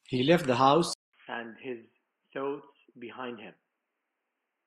He left the house and his thoughts behind him.